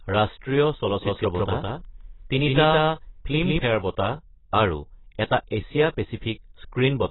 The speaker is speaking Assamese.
ৰাষ্ট্ৰীয় চলচ্চিত্ৰ বঁটা, তিনিটা ফিল্মফেয়াৰ বঁটা আৰু এটা এছিয়া পেচিফিক স্ক্ৰীণ